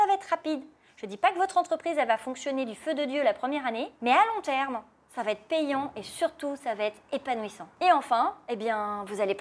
va être rapide, je dis pas que votre entreprise elle va fonctionner du feu de Dieu la première année, mais à long terme, ça va être payant et surtout ça va être épanouissant. Et enfin, eh bien, vous allez